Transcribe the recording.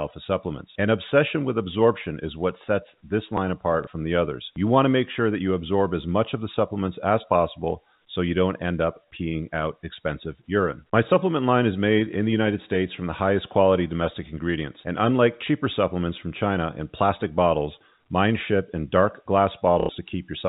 Alpha supplements. An obsession with absorption is what sets this line apart from the others. You want to make sure that you absorb as much of the supplements as possible so you don't end up peeing out expensive urine. My supplement line is made in the United States from the highest quality domestic ingredients. And unlike cheaper supplements from China in plastic bottles, mine ship in dark glass bottles to keep your